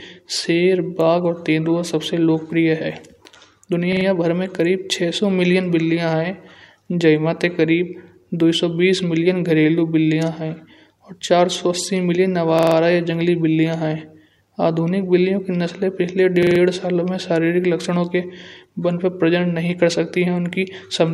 शेर, बाघ और तेंदुआ सबसे लोकप्रिय हैं। दुनिया भर में करीब छह सौ मिलियन बिलियन हैं जिनमें से करीब दो सौ बीस मिलियन घरेलू बिलियन हैं। और चार सौ अस्सी मिलियन नवारा जंगली बिलियन हैं आधुनिक बिलियों के नस्लें पिछले डेढ़ साल में शारीरिक लक्षणों के बैन पर प्रस्तुत नहीं कर सकती हैं उनकी क्षमता